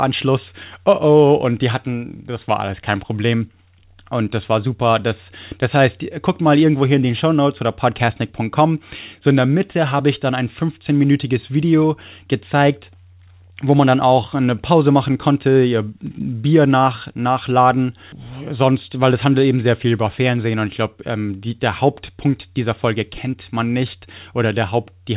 WGA-Anschluss. Oh oh, und die hatten, das war alles kein Problem. Und das war super. Das, das heißt, guckt mal irgendwo hier in den Show Notes oder podcastnick.com. So in der Mitte habe ich dann ein 15-minütiges Video gezeigt, wo man dann auch eine Pause machen konnte, ihr Bier nach, nachladen. Sonst, weil es handelt eben sehr viel über Fernsehen und ich glaube, ähm, der Hauptpunkt dieser Folge kennt man nicht oder der Haupt, die